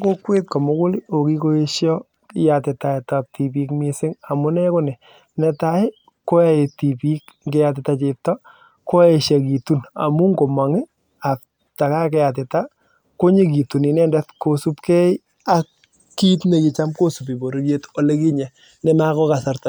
kokwet komuguli koki koesho yatitoetab tibik mising amune koni netai koyoe tibik ngeyatita chebto koeshe kitun amun ngomong ii afta kakeyatita konyo kitun inendet kosupkei ak kinekitam kosubi bororiet olikinye nemekokasrta